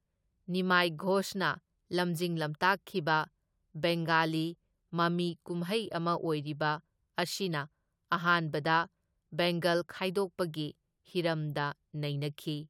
ꯅꯤꯃꯥꯏ ꯘꯣꯁꯅ ꯂꯝꯖꯤꯡ ꯂꯝꯇꯥꯛꯈꯤꯕ ꯕꯦꯡꯒꯥꯂꯤ ꯃꯃꯤ ꯀꯨꯝꯍꯩ ꯑꯃ ꯑꯣꯏꯔꯤꯕ ꯑꯁꯤꯅ ꯑꯍꯥꯟꯕꯗ ꯕꯦꯡꯒꯜ ꯈꯥꯏꯗꯣꯛꯄꯒꯤ ꯍꯤꯔꯝꯗ ꯅꯩꯅꯈꯤ꯫